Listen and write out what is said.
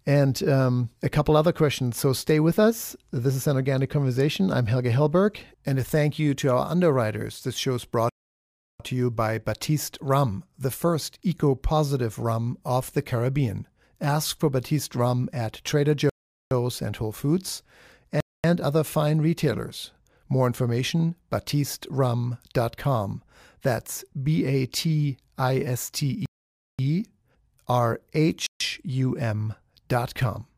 and um, a couple other questions. So stay with us. This is an organic conversation. I'm Helge Hellberg, and a thank you to our underwriters. This show is brought to you by Batiste Rum, the first eco positive rum of the Caribbean. Ask for Batiste Rum at Trader Joe's and Whole Foods and other fine retailers. More information, batisterhum.com. That's B A T I S T E R H U M.com.